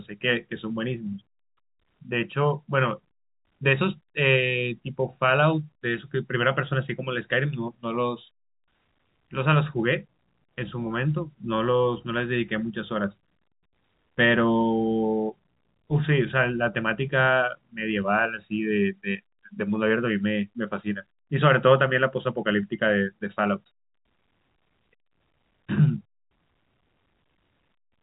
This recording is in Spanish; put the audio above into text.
sé que, que son buenísimos. De hecho, bueno, de esos eh, tipo Fallout, de esos que primera persona, así como el Skyrim, no, no los, los, a los jugué en su momento, no los, no les dediqué muchas horas Pero, uf, sí, o sea, la temática medieval, así, de, de- de mundo abierto, a mí me, me fascina. Y sobre todo también la posapocalíptica de, de Fallout.